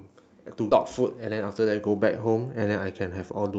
to dog food and then after that go back home and then I can have all